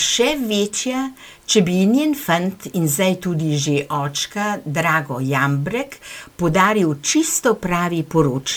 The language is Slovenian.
še večja, če bi ji njen fant in zdaj tudi že očka Drago Jambrek podaril čisto pravi poročni